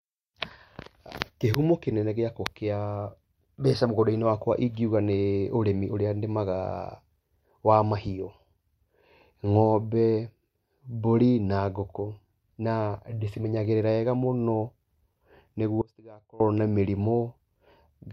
Kĩhumo kĩnene gĩakwa kĩa mbeca mũgũnda-inĩ wakwa ingiuga nĩ ũrĩmi ũrĩa nĩmaga wa mahiũ. Ng'ombe, mbũri na ngũkũ, na ndĩcimenyagĩrĩra wega mũno nĩguo na mĩrimũ,